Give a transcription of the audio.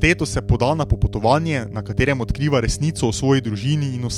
teto se poda na popotovanje, na katerem odkriva resnico o svoji družini in o